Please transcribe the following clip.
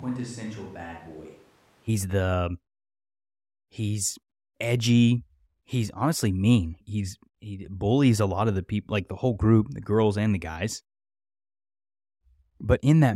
quintessential bad boy. He's the he's edgy, he's honestly mean. He's he bullies a lot of the people like the whole group, the girls and the guys. But in that